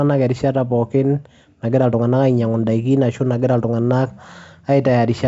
iltung'anak erishata pookin nagira iltung'anak ainyiang'u ndaikin ashu nagira iltung'anak aitayarisha